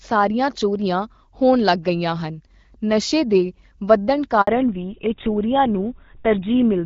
ਸਾਰੀਆਂ ਚੋਰੀਆਂ ਹੋਣ ਲੱਗ ਗਈਆਂ ਹਨ ਨਸ਼ੇ ਦੇ ਵੱਧਣ ਕਾਰਨ ਵੀ ਇਹ ਚੋਰੀਆਂ ਨੂੰ ਤਰਜੀਹ ਮਿਲਦੀ